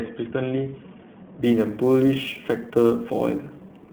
recently been a bullish factor for oil